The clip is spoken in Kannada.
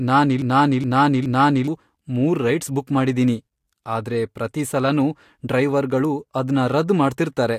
ಮೂರ್ ರೈಡ್ಸ್ ಬುಕ್ ಮಾಡಿದೀನಿ. ಆದ್ರೆ ಪ್ರತೀ ಸಲನೂ ಡ್ರೈವರ್ಗಳು ಅದ್ನ ರದ್ದ್ ಮಾಡ್ತಿದಾರೆ.